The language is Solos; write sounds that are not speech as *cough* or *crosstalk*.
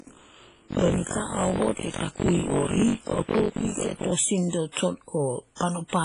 ba nika haobot e takui orih, o tokui ke tooh sin dio *hesitation* pan o paat